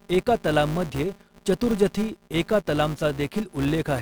एका तलाम'मध्ये 'चतुर जथी एका तलाम'चा देखील उल्लेख